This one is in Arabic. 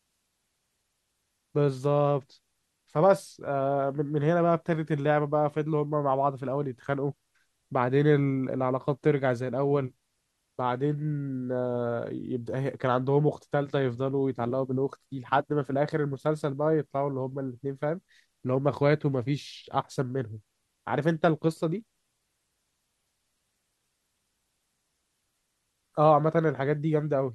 بالظبط فبس آه من من هنا بقى ابتدت اللعبه بقى فضلوا هم مع بعض في الاول يتخانقوا بعدين ال- العلاقات ترجع زي الاول بعدين آه يبدا هي- كان عندهم اخت تالته يفضلوا يتعلقوا بالاخت دي لحد ما في الاخر المسلسل بقى يطلعوا اللي هم الاثنين فاهم اللي هم اخوات ومفيش احسن منهم عارف انت القصه دي اه عامه الحاجات دي جامده قوي